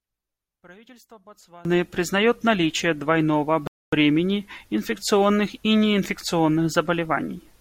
Правительство Ботсваны признает наличие двойного бремени инфекционных и неинфекционных заболеваний.